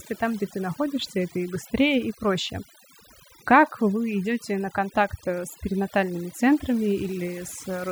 там, где ты находишься, это и быстрее, и проще. Как вы идете на контакт э, с перинатальными центрами или с